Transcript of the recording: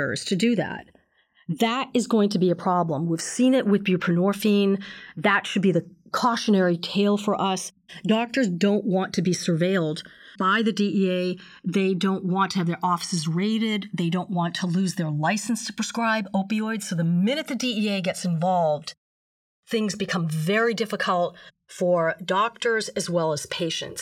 to do that. That is going to be a problem. We've seen it with buprenorphine. That should be the cautionary tale for us. Doctors don't want to be surveilled by the DEA. They don't want to have their offices raided. They don't want to lose their license to prescribe opioids. So the minute the DEA gets involved, things become very difficult for doctors as well as patients.